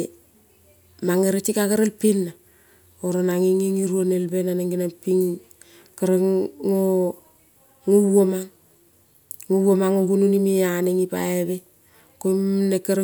mang ereti ka gerel pena oro na ngenge ngi ronelve geniong ping kere ngo, ngo, ngovo mang, ngovo mang ogunoni me aneng ngipaive kom mneng kere